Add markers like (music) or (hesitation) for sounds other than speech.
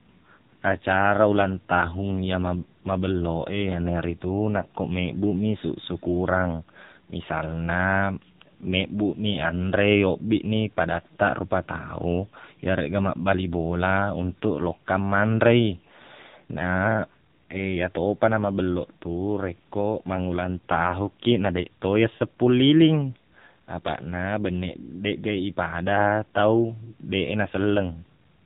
Acara ulang tahung iyama mabello e iyana ritu nakko mebbumi suk- sukurang misalna membbumi anre iyobbini padatta rupa tau iyareqga maqbali bola untuk lokka manrei na (hesitation) iyatopa na mabelloq tu rekko mangulang tahungkiq nadeqto iyasseppu liling apaqna benneq deqga ipada tau deqna selleng